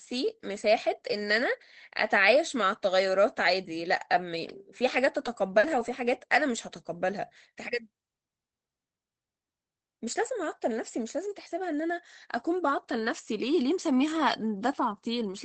نفسي مساحة ان انا اتعايش مع التغيرات عادي لا أم في حاجات تتقبلها وفي حاجات انا مش هتقبلها في حاجات مش لازم اعطل نفسي مش لازم تحسبها ان انا اكون بعطل نفسي ليه ليه مسميها ده تعطيل مش